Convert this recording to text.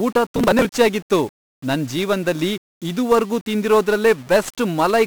ಊಟ ತುಂಬಾನೇ ರುಚ್ಯಾಗಿತ್ತು. ನನ್ ಜೀವನ್ದಲ್ಲಿ ಇದುವರ್ಗೂ ತಿಂದಿರೋದ್ರಲ್ಲೇ ಬೆಸ್ಟ್ ಮಲೈ